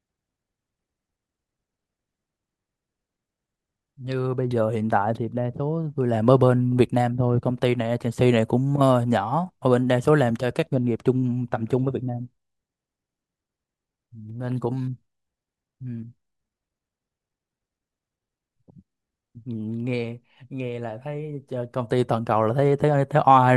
như bây giờ hiện tại thì đa số tôi làm ở bên Việt Nam thôi công ty này agency này cũng ờ, nhỏ ở bên đa số làm cho các doanh nghiệp chung tầm trung với Việt Nam Ừ, nên cũng ừ, ừ, nghe nghe là thấy cho công ty toàn cầu là thấy thấy thấy oai